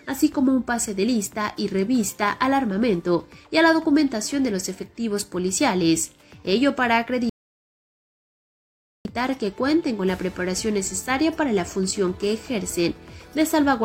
así como un pase de lista y revista al armamento y a la documentación de los efectivos policiales, ello para acreditar que cuenten con la preparación necesaria para la función que ejercen de salvaguardar